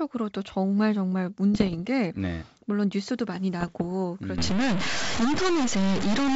정말 정말 문제인 게 네. 물론 뉴스도 많이 나고 음. 그렇지만 음. 인터넷에 이런